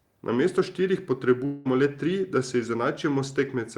Namesto štirih potrebujemo le tri, da se izenačimo s tekmecem.